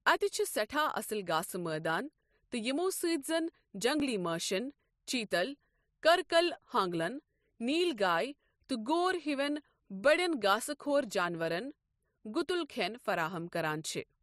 اتہِ چھِ سٮ۪ٹھاہ اصل گھاسہٕ مٲدان تہِ یمو سۭتۍ زن جنگلی مٲشن ، چیتل، ك٘ركل ہانگلن ،نیل گاے تہٕ گور ہِوین بڈین گھاسہٕ خو٘ر جانورن گُتُل كھٮ۪ن فراہم كران چھِ ۔